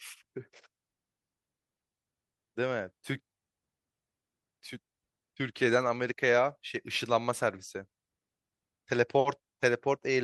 değil mi? Türk, Tü- Türkiye'den Amerika'ya şey ışınlanma servisi. Teleport Teleport